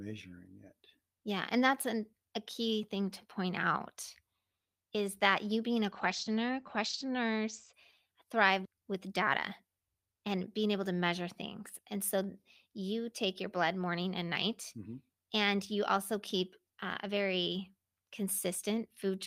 measuring it. Yeah. And that's an, a key thing to point out is that you being a questioner, questioners thrive with data and being able to measure things. And so you take your blood morning and night, mm-hmm. and you also keep uh, a very consistent food